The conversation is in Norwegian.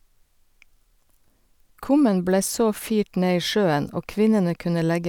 Kummen ble så firt ned i sjøen, og kvinnene kunne legge